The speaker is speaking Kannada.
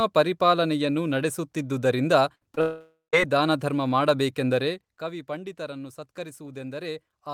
ಪರಿಪಾಲನೆಯನ್ನು ನಡೆಸುತ್ತಿದ್ದುದರಿಂದ ದಾನಧರ್ಮ ಮಾಡಬೇಕೇಂದರೆ ಕವಿ ಪಂಡಿತರನ್ನು ಸತ್ಕರಿಸುವುದೆಂದರೆ ಆ